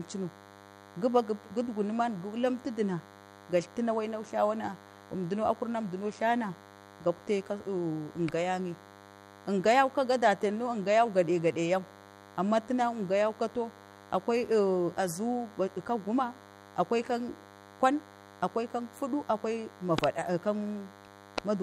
euni, guban, git gunu man, gu lamtu du na gajl tuna wai no jla na, əmduno akwnam duwo jlana gakte ka gayangnyi nagayau ka, ga dateuni, ngayan gaɗe, gaɗyuu, amma tunan, ngayau ka tau, akwaoo, aru batu kak guma, akwai kak kwai akwai kak ma vaɗen, oo maduwa